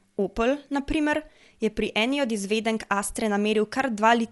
Opel, na primer, je pri eni od izvedenk astre nameril kar dva